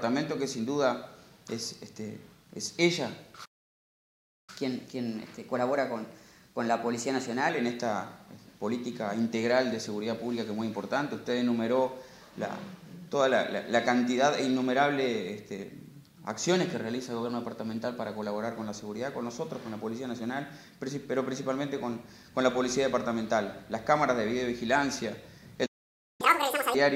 departamento que sin duda es, este, ella quien, este, colabora con, la Policía Nacional en esta política integral de seguridad pública que es muy importante. Usted enumeró toda la, la, la cantidad innumerable este, acciones que realiza el gobierno departamental para colaborar con la seguridad, con nosotros, con la Policía Nacional, pero principalmente con, la Policía Departamental, las cámaras de videovigilancia, el trabajo que realizamos a diario